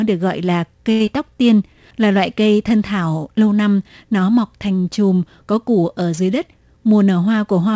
được gọi là cây tóc tiên, là loại cây thân thảo lâu năm, nó mọc thành chùm, có củ ở dưới đất. Mùa nở hoa của hoa